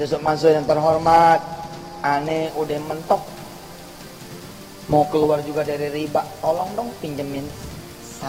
Yusuf Mansur yang terhormat aneh udah mentok mau keluar juga dari riba tolong dong pinjemin saya